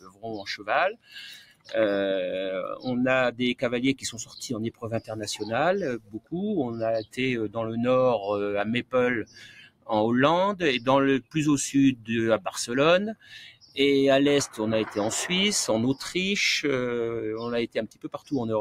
Beuvron en cheval. on a des cavaliers qui sont sortis en épreuve internationale, beaucoup. On a été dans le nord à Maple en Hollande et dans le plus au sud à Barcelone. Et à l'Est, on a été en Suisse, en Autriche, euh, on a été un petit peu partout en Europe